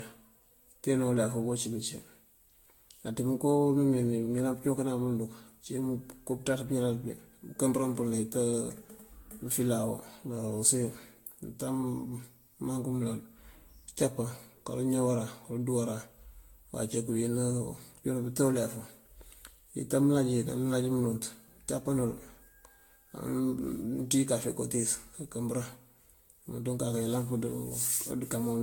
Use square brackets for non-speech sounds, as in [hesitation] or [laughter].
kuntena ulef bí wí cíbí. Lati mënko mímeemí ayëlan pëëncúunkan umundu ací bëënko pëţaţ pëñalal pí kënkëmbërin dí ito bí filoyo [hesitation] use ito mëmangú mëëlont këëncápaŋ kooñawaran koodúuwaran, acá këëwín kúunte ulef. Ito mëëlaj mí dí mëëlaj mëëlont këëncápaŋ yël, amëënţíj kafe koontíis këënkëmbërin umënţun aká ayëlan bëţ kákaman